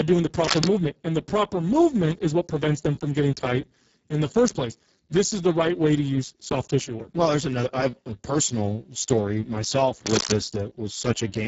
doing the proper movement. And the proper movement is what prevents them from getting tight in the first place. This is the right way to use soft tissue work. Well, there's another I have a personal story myself with this that was such a game